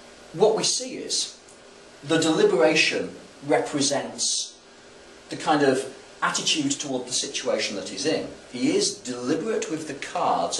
What we see is the deliberation represents the kind of attitude toward the situation that he's in. He is deliberate with the cards